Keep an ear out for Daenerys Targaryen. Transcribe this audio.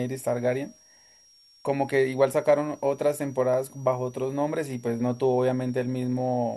Targaryen. como que igual sacaron otras temporadas bajo otros nombres y pues no tuvo obviamente el mismo,